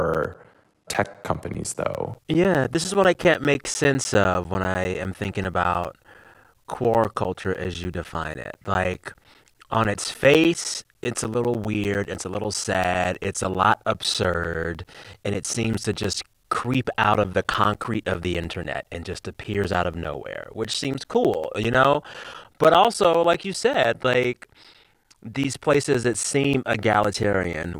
for tech companies, though. Yeah, this is what I can't make sense of when I am thinking about quar culture as you define it. Like, on its face, it's a little weird, it's a little sad, it's a lot absurd, and it seems to just creep out of the concrete of the internet and just appears out of nowhere, which seems cool, you know? But also, like you said, like, these places that seem egalitarian,